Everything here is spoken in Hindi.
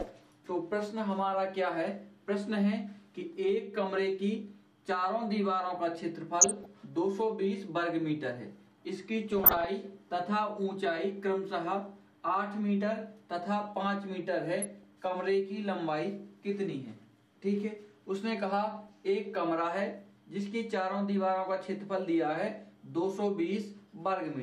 हैं तो प्रश्न हमारा क्या है प्रश्न है कि एक कमरे की चारों दीवारों का क्षेत्रफल 220 वर्ग मीटर है इसकी चौड़ाई तथा ऊंचाई क्रमशः 8 मीटर तथा 5 मीटर है कमरे की लंबाई कितनी है ठीक है उसने कहा एक कमरा है जिसकी चारों दीवारों का क्षेत्रफल दिया है 220 वर्ग